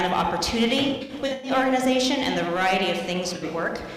of opportunity within the organization and the variety of things we work.